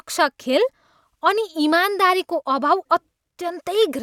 खेल अनि इमानदारीको अभाव अत्यन्तै